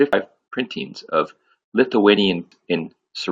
fifty-five printings of Lithuanian books in